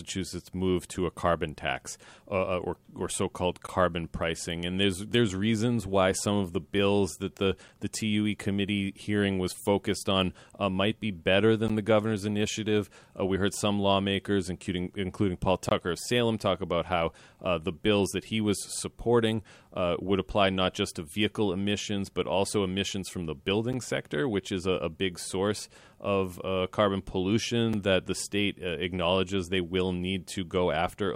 Massachusetts move to a carbon tax uh, uh or, or so-called carbon pricing, and there's there's reasons why some of the bills that the the TUE committee hearing was focused on uh, might be better than the governor's initiative. Uh, we heard some lawmakers, including including Paul Tucker of Salem, talk about how uh, the bills that he was supporting uh, would apply not just to vehicle emissions but also emissions from the building sector, which is a, a big source of uh, carbon pollution that the state uh, acknowledges they will need to go after